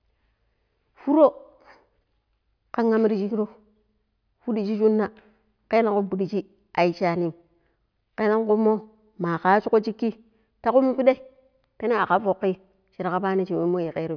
﻿Furo kan am ti shikro. Fuddu shi sunna kelan kui gboɗushi a issanim. Kelan ku ummo ma kashiko shikki ta kum piɗai pennam akam fokkim shir kabba nim sha momo yikkero